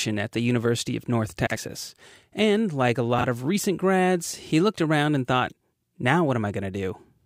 at the University of North Texas. And like a lot of recent grads, he looked around and thought, now what am I going to do?